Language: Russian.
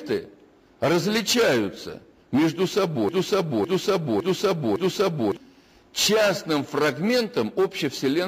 различаются между собой частным фрагментам общевселенской